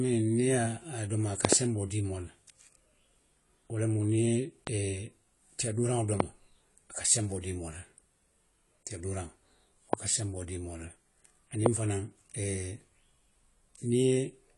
miŋ niŋ i ye a dommo a ka senboo dii moo la, wo lemu niŋ i ye tiya duuraŋo domo, a ka senboo dii moo la le. Tiya duuraŋo, wo ka senboo dii moo la le, aniŋ fanaŋ niŋ i ye